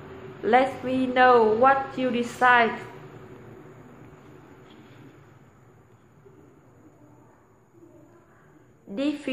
Let me know what you decide.